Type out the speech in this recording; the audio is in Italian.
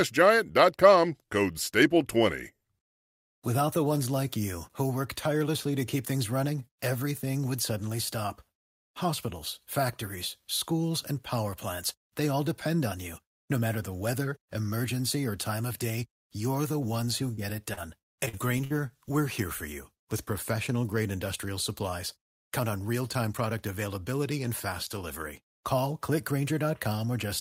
American-Giant.com, code STAPLE20. Without the ones like you, who work tirelessly to keep things running, everything would suddenly stop Hospitals, factories, schools, and power plants, they all depend on you. No matter the weather, emergency, or time of day, you're the ones who get it done. At Granger, we're here for you with professional grade industrial supplies. Count on real time product availability and fast delivery. Call clickgranger.com or just